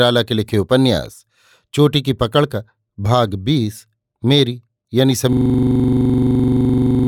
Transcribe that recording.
निराला के लिखे उपन्यास चोटी की पकड़ का भाग बीस मेरी यानी समीर